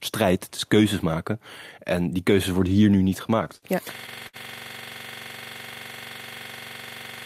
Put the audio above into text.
strijd, het is keuzes maken. En die keuzes worden hier nu niet gemaakt. Ja, nou,